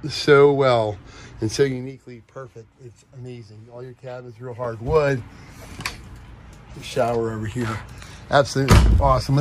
so well and so uniquely perfect. It's amazing. All your cabinets, real hard wood. Shower over here. Absolutely awesome.